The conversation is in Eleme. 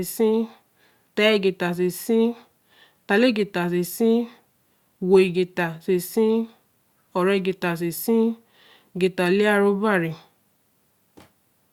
sie Haa getta soo sie Haa lee getta soo sie Wo getta soo sie o-ro getta soo sie getta o leya ru obari